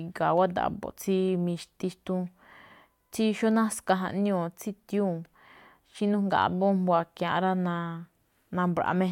ti̱ga̱a̱, wáda̱ꞌ a̱bo̱ꞌ tsí mixtí xtuun. Tsí xó náska jaꞌñúú tsíꞌñúu̱. Xí nanújngaa mbá jmbu a̱kiaa̱nꞌ rá, ná na̱mbraꞌa